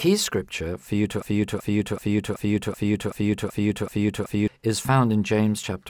key scripture for you to is found in James chapter